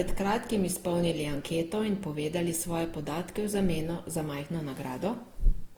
pred kratkim izpolnili anketo in povedali svoje podatke v zameno za majhno nagrado?